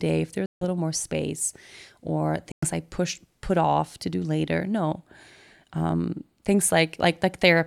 day if there's little more space or things I push put off to do later. No. Um, things like like like